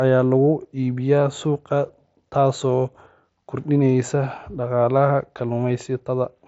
ayaa lagu iibiyaa suuqa, taasoo kordhinaysa dakhliga kalluumaysatada.